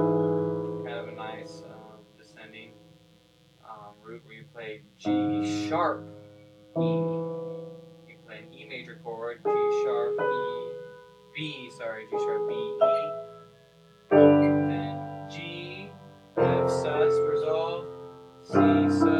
of a nice um, descending um, root where you play G sharp, E. You play an E major chord, G sharp, E, B, sorry, G sharp, B, E. resolve. with the